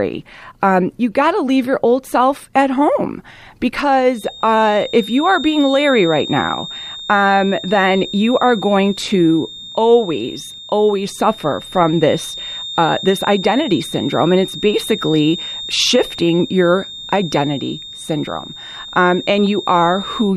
um, you got to leave your old self at home because uh, if you are being Larry right now, um, then you are going to always, always suffer from this uh, this identity syndrome, and it's basically shifting your identity syndrome. Um, and you are who